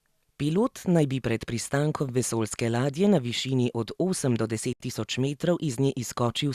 Pilot naj bi pred pristankom vesoljske ladje na višini od osem do deset tisoč metrov iz nje izskočil